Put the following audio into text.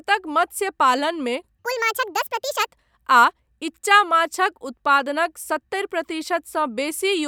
मत्स्य पालनमे कुल माछक दश प्रतिशत आ ईच्चा माछक उत्पादनक सत्तरि प्रतिशत सँ बेसी